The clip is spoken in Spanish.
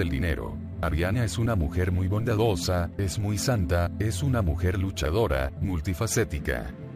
del dinero. Ariana es una mujer muy bondadosa, es muy santa, es una mujer luchadora, multifacética.